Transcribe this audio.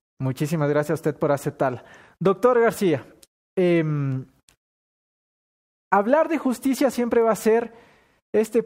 Muchísimas gracias a usted por aceptarla. Doctor García, em, hablar de justicia siempre va a ser este